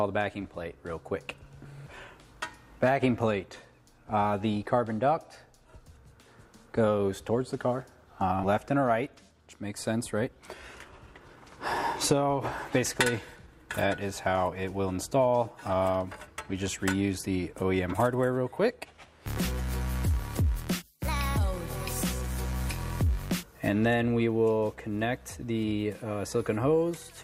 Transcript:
the backing plate real quick. Backing plate, uh, the carbon duct goes towards the car. Um, left and a right, which makes sense, right? So basically that is how it will install. Um, we just reuse the OEM hardware real quick. And then we will connect the uh, silicone hose